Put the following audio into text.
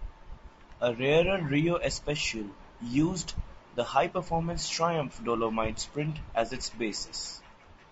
A rarer Rio Especial used the high-performance Triumph Dolomite Sprint as its basis.